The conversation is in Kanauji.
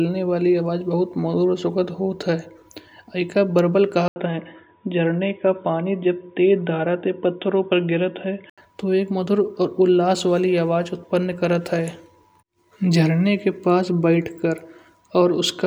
निकलनी वाले आवाज बहुत मधुर और सुखद होत है। ए का बाराबल कहत है। झरने का पानी जब तेज धारा के पत्थरों पर गिरत है। तो एक मधुर और उल्लास वाली आवाज उत्पन्न करत है। झरनों के पास बैठ कर और उसका